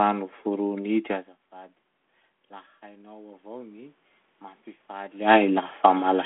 noforony ity azafad: "La hainao avao ny mampifaly ahy laha fa